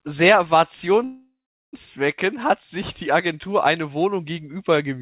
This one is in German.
Observationszwecken hat sich die Agentur eine Wohnung gegenüber